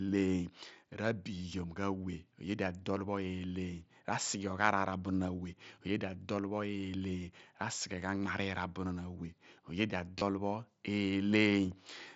adol pho eeleeny ra/sighioghan nmariir abunon awe oye lo adol pho eeleeny